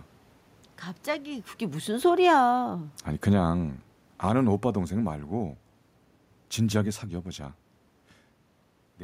갑자기 그게 무슨 소리야? 아니 그냥 아는 오빠 동생 말고 진지하게 사귀어 보자. 내